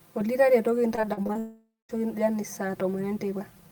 ollytaretoki taa ntadamuaki matoshoki janice saa tomon enteipa